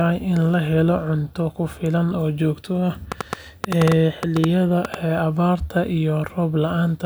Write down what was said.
in la helo cunto ku filan oo joogto ah xilliyada abaarta iyo roob la’aanta